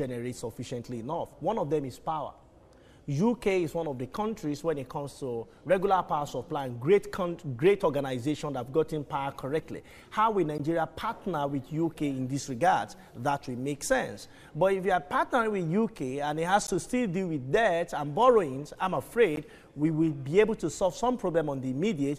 generate sufficiently enough. One of them is power. UK is one of the countries when it comes to regular power supply and great, great organization that have gotten power correctly. How will Nigeria partner with UK in this regard? That will make sense. But if you are partnering with UK and it has to still deal with debt and borrowings, I'm afraid we will be able to solve some problem on the immediate,